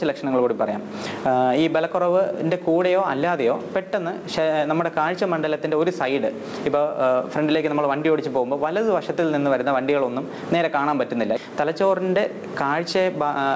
ലക്ഷണങ്ങൾ കൂടി പറയാം ഈ ബലക്കുറവിൻ്റെ കൂടെയോ അല്ലാതെയോ പെട്ടെന്ന് നമ്മുടെ കാഴ്ച മണ്ഡലത്തിൻ്റെ ഒരു സൈഡ് ഇപ്പോൾ ഫ്രണ്ടിലേക്ക് നമ്മൾ വണ്ടി ഓടിച്ച് പോകുമ്പോൾ വലതു വശത്തിൽ നിന്ന് വരുന്ന വണ്ടികളൊന്നും നേരെ കാണാൻ പറ്റുന്നില്ല തലച്ചോറിൻ്റെ കാഴ്ച